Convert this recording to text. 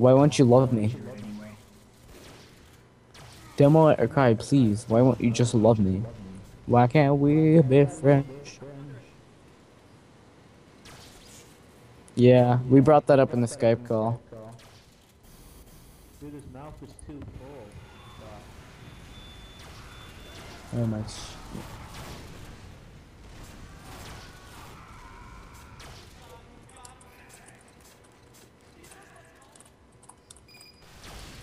Why won't you love me? Demo it or cry, please. Why won't you just love me? Why can't we be friends? Yeah, we brought that up in the Skype call. Dude, his oh mouth is too full. Very much.